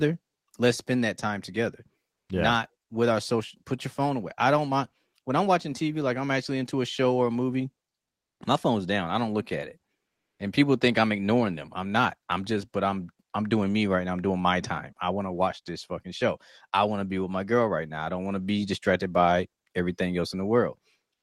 let's spend that time together. Yeah. Not with our social put your phone away. I don't mind when I'm watching TV, like I'm actually into a show or a movie, my phone's down. I don't look at it. And people think I'm ignoring them. I'm not. I'm just, but I'm I'm doing me right now. I'm doing my time. I want to watch this fucking show. I want to be with my girl right now. I don't want to be distracted by everything else in the world.